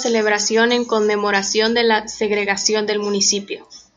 celebración en conmemoración de la segregación del municipio.